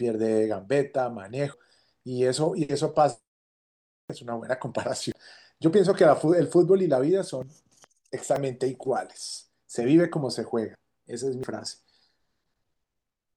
pierde gambeta, manejo, y eso, y eso pasa es una buena comparación. Yo pienso que la fu- el fútbol y la vida son exactamente iguales. Se vive como se juega. Esa es mi frase.